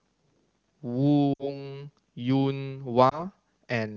Wong Yoon Wah and